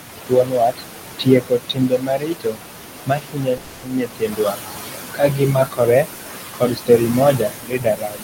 Thuon wach ''Tieko timbe maricho mahinyo nyithindwa'' ka gimakre kod Storimoja Read Aloud.